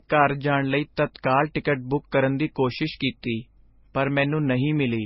ਘਰ ਜਾਣ ਲਈ ਤਤਕਾਲ ਟਿਕਟ ਬੁੱਕ ਕਰਨ ਦੀ ਕੋਸ਼ਿਸ਼ ਕੀਤੀ ਪਰ ਮੈਨੂੰ ਨਹੀਂ ਮਿਲੀ।